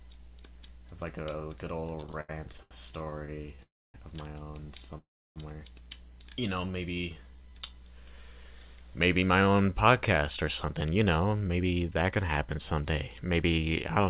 have like a good old rant story of my own somewhere. You know, maybe maybe my own podcast or something, you know, maybe that could happen someday. Maybe, I don't